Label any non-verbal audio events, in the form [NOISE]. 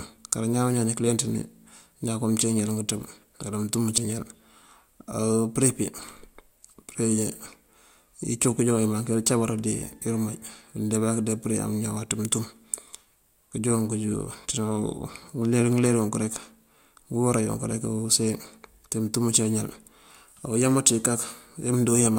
kar ñaan o ñaan mí këleenţ mí unjá untee uñáal ngëţëb, kar muntum cí kañáal. Á [HESITATION] përe pí, përe icuk joon uwumaŋ kacabar ţí irumáaj. Mëndee bá këndee përe amëñawaţ muntum unjooŋ kajoo [HESITATION] uler ngëler unk rek uhora unk rek ujároon use untee muntum cí kañáal. Uyámaţ wí kak, mënkadee uyámat